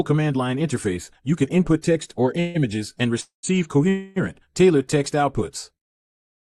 command line interface, you can input text or images and receive coherent, tailored text outputs.